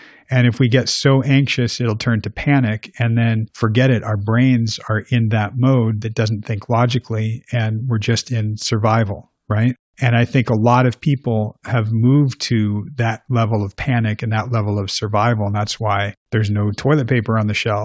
And if we get so anxious, it'll turn to panic. And then forget it. Our brains are in that mode that doesn't think logically, and we're just in survival, right? And I think a lot of people have moved to that level of panic and that level of survival. And that's why there's no toilet paper on the shelves